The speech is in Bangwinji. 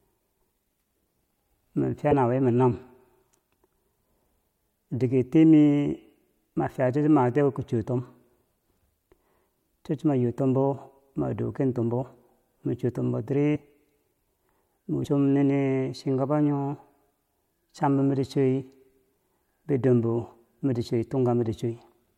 min fiya newuye mi nam diker temi mafiya cho matiyeu choki cho tom cho chwo ma doken tombeu ma chotombo tiri moki chom nini shika fa nyo chambo miti choi bidombo miti choi tunga miki